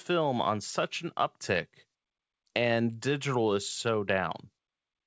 film on such an uptick and digital is so down?